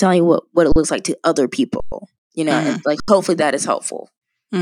telling you what what it looks like to other people you know mm-hmm. like hopefully that is helpful